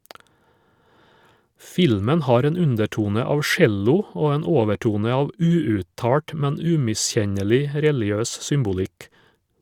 Filmen har en undertone av cello og en overtone av uuttalt, men umiskjennelig religiøs symbolikk.